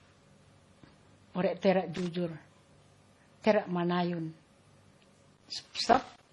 ore tera jujur, tera manayun, sep